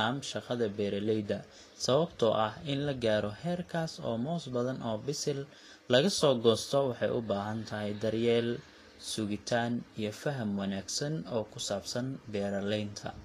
shaqada beeraleyda, sababtoo ah in la gaaro heerkaas oo moos badan oo bisil laga soo goosto waxay u baahan tahay daryeel, sugitaan iyo faham wanaagsan oo ku saabsan beeraleynta.